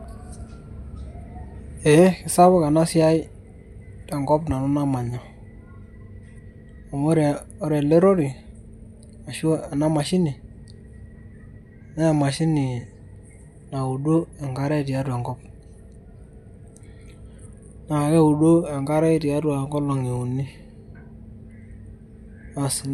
ee sapuk ena siai, tenkop nanu namanya, amu ore ele rori ashu ena mashini. amu ore ena mashini naa e,ashini naudu enkare tiatua enkop. naa keudu enkare tiatua nkolong'i uni,